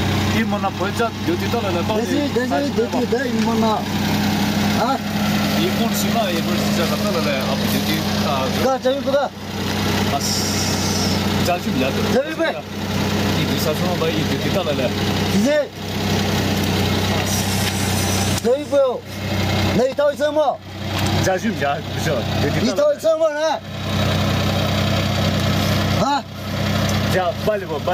一亩那百分之有几多来来多呢？一亩四亩，一亩四千多来来。啊？一亩四千多，一亩四千多，多少来来？啊？几多？几多？几多？你多少亩？杂七杂八多少？你多少亩来？啊，叫搬去不？搬